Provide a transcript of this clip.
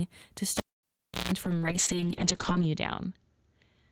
to stop from racing and to calm you down.